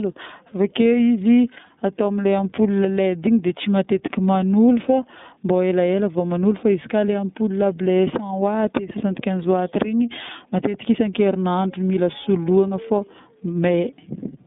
aveke izy atao amina ampoule led tsy matetika magnolo fô, mba elaela vô magnolo fa izy ka ampoule bless cent watt na soixante quize watt matetika isan-kerignandro mila sologna fô may.